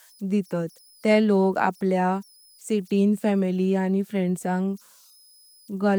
दितात, ते लोक आपल्या सिटी नी फॅमिली आनी फ्रेंदसंग